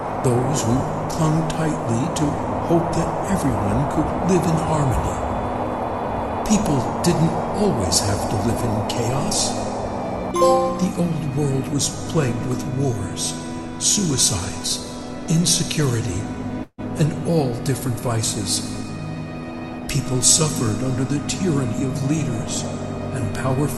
those who clung tightly to hope that everyone could live in harmony. People didn't always have to live in chaos. The old world was plagued with wars, suicides, insecurity, and all different vices. People suffered under the tyranny of leaders and powerful